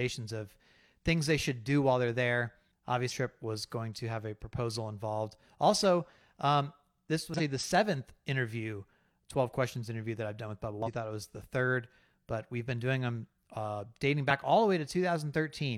recommendations of things they should do while they're there. Obviously, trip was going to have a proposal involved. Also, um, this was the seventh interview, 12 questions interview that I've done with Bubba Wallace. He thought it was the third but we've been doing them uh, dating back all the way to 2013.